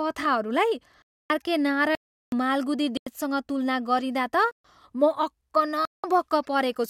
कथाहरूलाई R K नारायणको मालगुदी डेजसँग तुलना गरिँदा त म अक्क न बक्क परेको